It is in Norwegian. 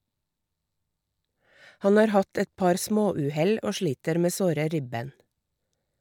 Han har hatt et par småuhell og sliter med såre ribben.